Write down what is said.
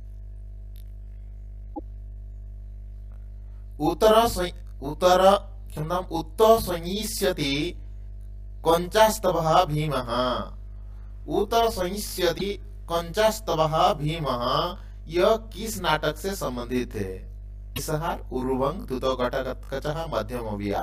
उत्तर उत्तर क्षमता उत्तर संयिष्यति कञ्चास्तवः भीमः उत संयिष्यति कंचास्तवह भीमः यह किस नाटक से संबंधित है बेणीसहार उर्वंग तुतो घटकचः मध्यम